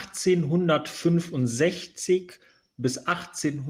achtzehnhundertfünfundsechzig bis